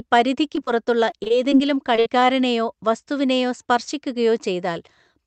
പരിധിക്ക് പുറത്തുള്ള ഏതെങ്കിലും കളിക്കാരനെയോ വസ്തുവിനെയോ സ്പർശിക്കുകയോ ചെയ്താൽ